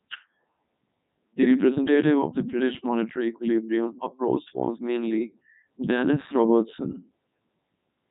The representative of the British monetary-equilibrium approach was mainly Dennis Robertson.